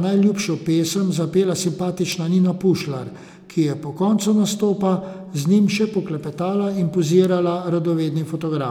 najljubšo pesem zapela simpatična Nina Pušlar, ki je po koncu nastopa z njim še poklepetala in pozirala radovednim fotografom.